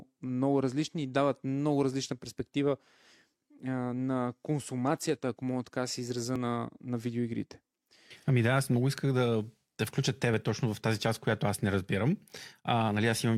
много различни и дават много различна перспектива на консумацията, ако мога така се израза, на, на видеоигрите. Ами да, аз много исках да да включа тебе точно в тази част, която аз не разбирам. А, нали, аз имам